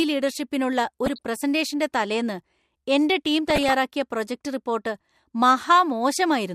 ലീഡർഷിപ്പിനുള്ള ഒരു പ്രസന്റേഷന്‍റെ തലേന്ന് എന്‍റെ ടീം തയ്യാറാക്കിയ പ്രോജക്റ്റ് റിപ്പോർട്ട് മഹാ മോശമായിരുന്നു.